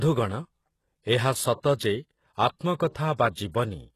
ବନ୍ଧୁଗଣ, ଏହା ସତ ଯେ ଆତ୍ମକଥା ବା ଜୀବନୀ,